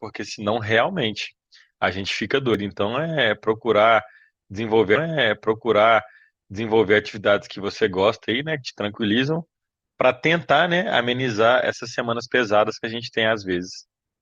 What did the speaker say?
porque senão realmente a gente fica doido. Então é procurar desenvolver atividades que você gosta aí, né, que te tranquilizam para tentar, né, amenizar essas semanas pesadas que a gente tem às vezes.